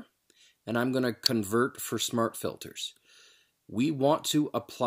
and I'm going to convert for smart filters. We want to apply